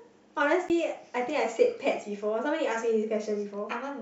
honestly I think I said pets before somebody ask me this question before